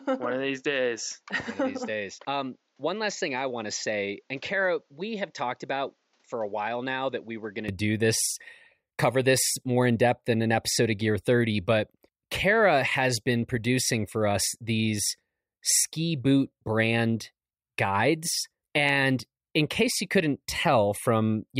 one of these days. Of these days. Um, one last thing I want to say, and Kara, we have talked about for a while now that we were going to do this, cover this more in depth in an episode of Gear 30, but Kara has been producing for us these ski boot brand guides. And in case you couldn't tell from, you